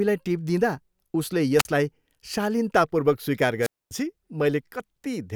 tip दिँदा उसले यसलाई शालीनतापूर्वक स्वीकार गरेपछि मैले कति